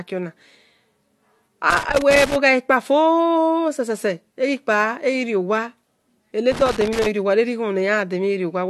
ebho gha takpa fo sase uweno